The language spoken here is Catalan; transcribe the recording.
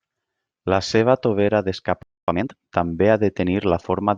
La seva tovera d'escapament també ha de tenir la forma